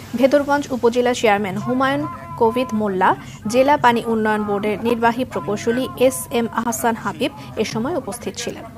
ভেদরগঞ্জ উপজেলা chairman Humayun Covid মোল্লা জেলা পানি উন্নয়ন বোর্ডের নির্বাহী প্রকৌশলী এস এম আহসান হাবিব এ সময় উপস্থিত